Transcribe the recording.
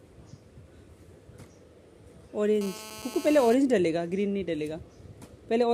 orange Kuku पहले orange डलेगा green नहीं डलेगा पहले